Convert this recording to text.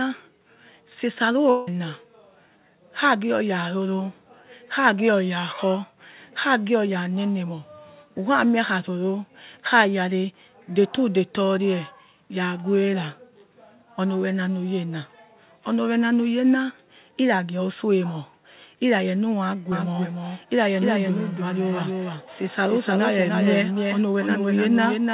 sesi ror owena kha gi oya roro kua gi oya khor kha gi oya nene emor ukhamie kharoro khayare detor udetor rieh ya verah onowenayena onowena niyena ira gie utso emor irayornu rague emor iraye nu duw emor vare owa sese aro yotso na re mie kho onowena nu ye na